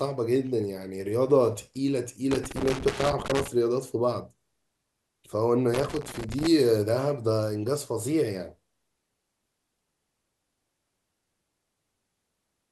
صعبة جدا يعني رياضة تقيلة تقيلة تقيلة أنت بتلعب خمس رياضات في بعض فهو إنه ياخد في دي آه، ذهب ده إنجاز فظيع يعني